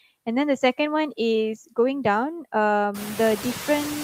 and then the second one is going down um the different